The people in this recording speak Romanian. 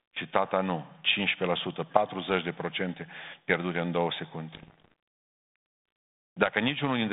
și tata nu, 15%, 40% pierdute în două secunde. Dacă niciunul dintre